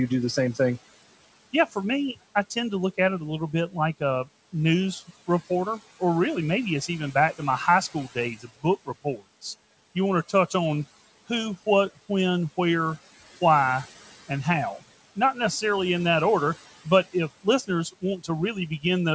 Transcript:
you do the same thing? Yeah, for me, I tend to look at it a little bit like a news reporter, or really maybe it's even back to my high school days of book reports. You want to touch on who, what, when, where, why, and how. Not necessarily in that order, but if listeners want to really begin the